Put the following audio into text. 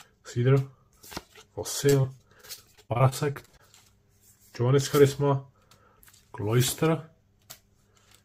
Cedar, Fossil, Parasect, Johannes Charisma, Cloister,